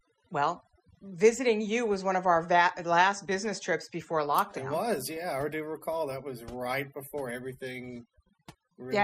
well visiting you was one of our va- last business trips before lockdown. It was, yeah. I do recall that was right before everything really